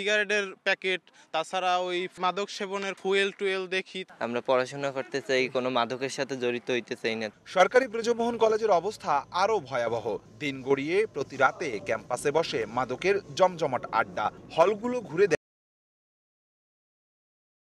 সিগারেটের প্যাকেট তাছাড়া ওই মাদক সেবনের ফুয়েল টুয়েল দেখি আমরা পড়াশোনা করতে চাই কোনো মাদকের সাথে জড়িত হইতে চাই না সরকারি ব্রজমোহন কলেজের অবস্থা আরও ভয়াবহ দিন গড়িয়ে প্রতি রাতে ক্যাম্পাসে বসে মাদকের জমজমাট আড্ডা হলগুলো ঘুরে